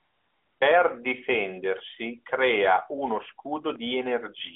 Per difendersi crea uno scudo di energia.